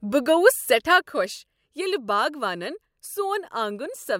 بہٕ گوٚوس سٮ۪ٹھاہ خۄش ییٚلہ باگوانن سون آنگن